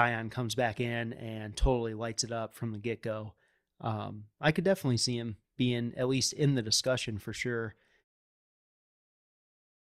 Zion comes back in and totally lights it up from the get go, um, I could definitely see him being at least in the discussion for sure. Yeah. You know, down to him and Ja Morant